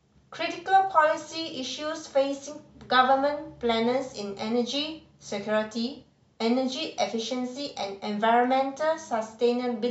critical policy issues facing government planners in energy security energy efficiency and environmental sustainability